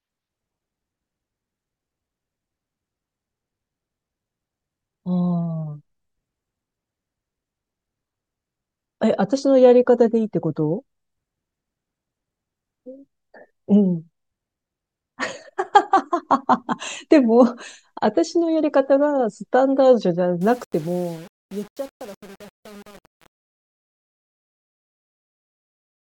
あ、ああ。え、私のやり方でいいってことうん。でも、私のやり方がスタンダードじゃなくても、言っちゃったらそれがスタンダードになっちゃうじゃん。それでもいいのね。